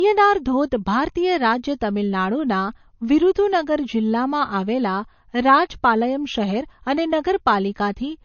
અય્યનાર ધોધ ભારતીય રાજ્ય તમિલનાડુના વિરુધુનગર જિલ્લામાં આવેલા રાજપાલયમ શહેર અને નગરપાલિકાથી